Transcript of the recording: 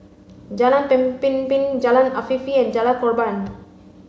Jalan Pemimpin Jalan Afifi and Jalan Korban